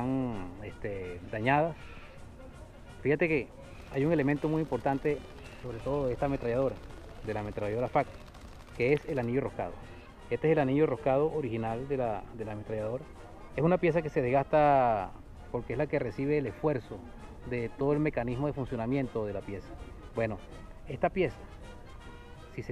están este, dañadas. Fíjate que hay un elemento muy importante, sobre todo de esta ametralladora, de la ametralladora FAC, que es el anillo roscado este es el anillo roscado original de la, ametralladora. Es una pieza que se desgasta porque es la que recibe el esfuerzo de todo el mecanismo de funcionamiento de la pieza. Bueno, esta pieza, si se